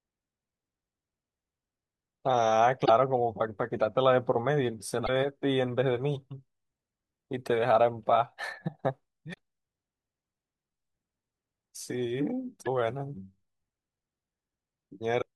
Ah, claro, como para quitarte la de por medio, y se de ti en vez de mí y te dejara en paz. Sí, bueno. Mierda,